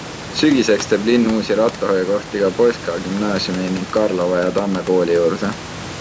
Sügiseks teeb linn uusi rattahoiukohti ka Poska gümnaasiumi ning Karlova ja Tamme kooli juurde.